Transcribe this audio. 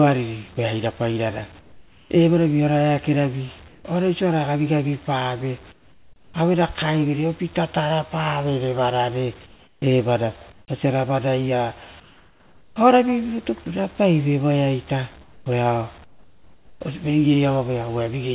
tuariri irapairara, evaravi eakeravi ra osia ora gavigavi pave. Aura kaivere opita tarapavere varare evara oisira varaia oaravivu nitu purapaive evoea ita, vigei iava voea uva vigei.